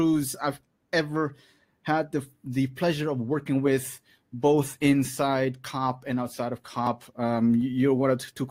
crews I've ever had the, the pleasure of working with, both inside COP and outside of COP. Um, you're one of the two